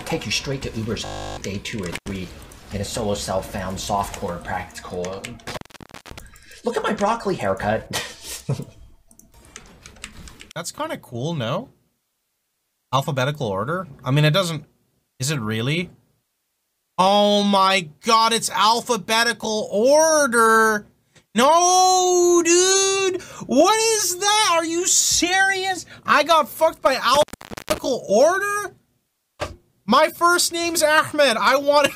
take you straight to Ubers on, say, day two or three in a solo self-found softcore practical Look at my broccoli haircut. That's kind of cool, no? Alphabetical order? I mean, it doesn't... Is it really? Oh my god, it's alphabetical order! No, dude! What is that? Are you serious? I got fucked by alphabetical order? My first name's Ahmed. I want...